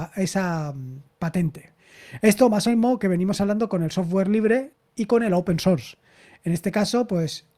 esa mm, patente. Esto más o mismo que venimos hablando con el software libre y con el open source. En este caso, pues